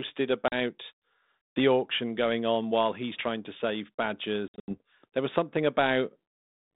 posted about the auction going on while he's trying to save badgers, and there was something about